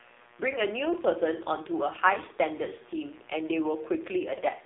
bring a new person onto a high standards team and they will quickly adapt